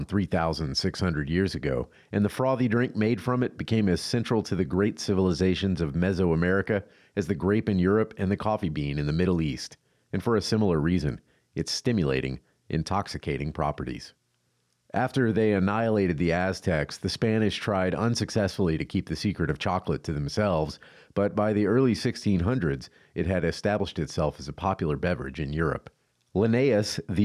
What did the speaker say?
3,600 years ago, and the frothy drink made from it became as central to the great civilizations of Mesoamerica as the grape in Europe and the coffee bean in the Middle East, and for a similar reason, its stimulating, intoxicating properties. After they annihilated the Aztecs, the Spanish tried unsuccessfully to keep the secret of chocolate to themselves, but by the early 1600s, it had established itself as a popular beverage in Europe. Linnaeus,